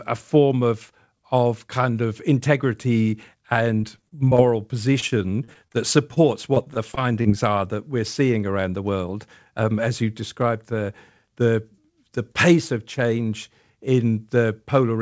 a form of of kind of integrity and moral position that supports what the findings are that we're seeing around the world. Um, as you described, the the the pace of change in the polar